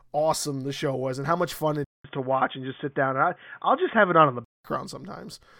awesome the show was and how much fun it is to watch and just sit down. And I, I'll just have it on in the background sometimes.